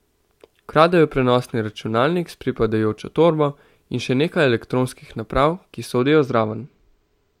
Ukradel je prenosni računalnik s pripadajočo torbo in še nekaj elektronskih naprav, ki sodijo zraven.